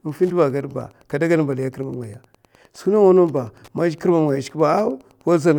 wazina bɗka kada gan mbalia kurmam ngaya ma kurmam ngaya ashik ba, wa kur